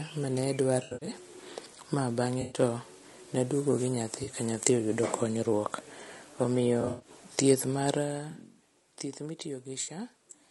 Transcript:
mane dwarore ma bange to ne aduogo gi nyathi ka nyathi oyudo konyruok. Omiyo thieth mar, thieth mitiyo gi SHA